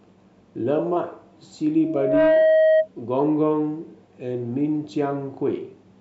Lemak Cili Padi Gong Gong and Min Chiang Kueh